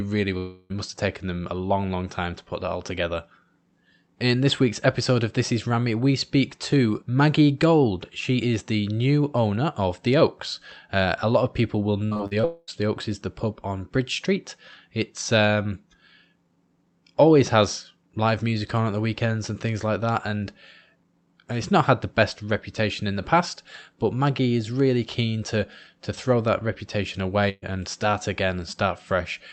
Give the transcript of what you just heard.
really well It must have taken them a long long time to put that all together. In this week's episode of This Is Rami, we speak to Maggie Gold. She is the new owner of The Oaks. Uh, a lot of people will know The Oaks. The Oaks is the pub on Bridge Street. It's um, always has live music on at the weekends and things like that, and it's not had the best reputation in the past. But Maggie is really keen to to throw that reputation away and start again and start fresh.